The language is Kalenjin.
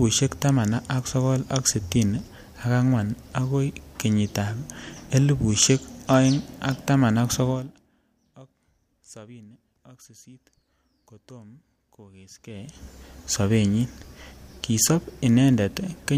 elibushek taman ak sokol ak sitini ak angwan akoi kenyitab elibushek oeng ak taman ak sokol ak sobini ak sisit kotom kokeske sobenyin, kisob inendet